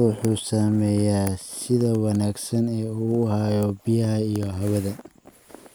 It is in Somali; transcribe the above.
wuxuu saameeyaa sida wanaagsan ee uu u hayo biyaha iyo hawada.